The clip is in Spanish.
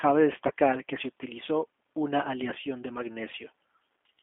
cabe destacar que se utilizó una aleación de magnesio.